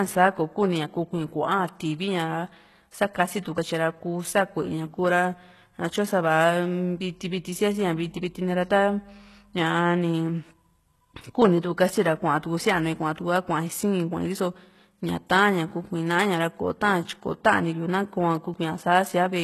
sía´nsá kò´o kuni kukui´nkuaa tivi ña ra sá kasituku katyiyu ra kuu sá ku´e ña kura ñatyo savá viti viti siasí ña viti viti ni ra tá ña´a ni kúni tuku kasira kuatuku síanu a kuaí sii´n kua´i riso ña taa´n ña kukuí na´a ñara kotan ña tyi kotanii na ko´a sá kukuiña sa síaa ve´e